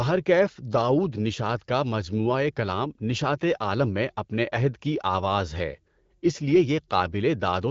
بہر کیف داؤد نشاط کا مجموعہ کلام نشاطِ عالَم میں اپنے عہد کی آواز ہے، اس لیے یہ قابل داد و